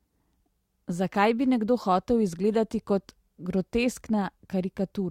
Zakaj bi nekdo hotel izgledati kot groteskna karikatura?